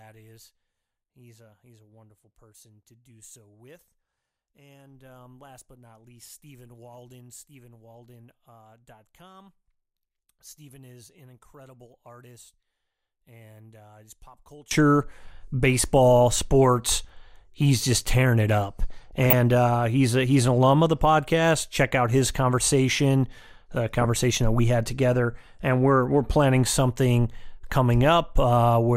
that is He's a he's a wonderful person to do so with. And um, last but not least, Stephen Walden, StephenWalden.com. Uh, Stephen is an incredible artist, and uh, his pop culture, baseball, sports. He's just tearing it up, and uh, he's a, he's an alum of the podcast. Check out his conversation, the uh, conversation that we had together, and we're we're planning something coming up, uh,